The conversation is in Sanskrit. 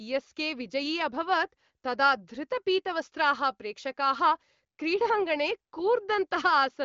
सि.एस्.के. विजयी अभवत् तदा धृतपीतवस्त्राः प्रेक्षकाः क्रीडाङ्गणे कूर्दन्तः आसन्।